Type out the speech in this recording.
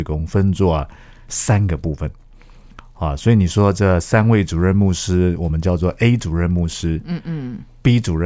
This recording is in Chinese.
工分作三个部分啊，所以你说这三位主任牧师，我们叫做 A 主任牧师，嗯嗯，B 主任